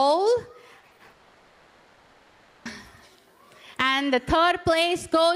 old, And the third place goes